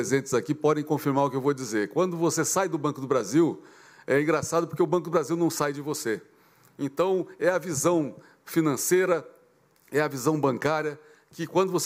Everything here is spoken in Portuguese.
presentes aqui podem confirmar o que eu vou dizer. Quando você sai do Banco do Brasil, é engraçado porque o Banco do Brasil não sai de você. Então, é a visão financeira, é a visão bancária, que quando você